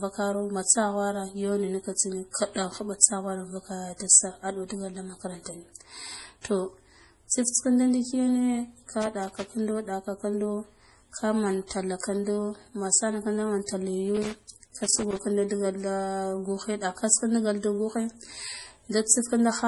invaro ma tsagwara niye yona nika tsine kiɗi khuɓa tsaghwara invak dada sar aɗuwo da digal da makaranta riya toh tsif ka kinda diyane ka ɗakaka kindo ɗaka kinɗo kaman tallo kinɗo mɓusana ka talla yuwe ka sugo kinda de digalda taa gughe ɗaka kata ka digal gughe da tsif kinda